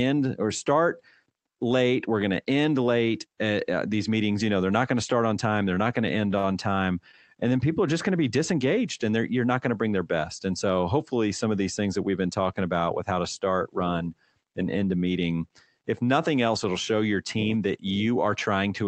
end or start late. We're going to end late at, at these meetings. You know, they're not going to start on time. They're not going to end on time. And then people are just going to be disengaged and you're not going to bring their best. And so hopefully some of these things that we've been talking about with how to start, run, and end a meeting if nothing else, it'll show your team that you are trying to